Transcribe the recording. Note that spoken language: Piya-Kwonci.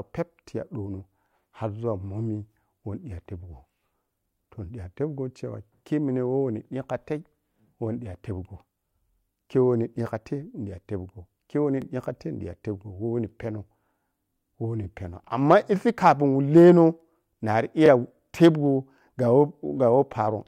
pep tiy dhono harzuma momi weh niɓiya tebgo toh ni ɓiya tebgo cewa khe mine weh woh ni ɓikhatei nidiya tebgo wo weneh peno woh wehni peno amma isi kappun leno nari iya tebgon ghamo paron